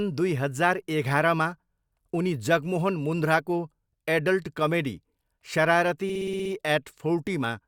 दुई हजार एघारमा, उनी जगमोहन मुन्ध्राको एडल्ट कमेडी, शरारती एट फोर्टीमा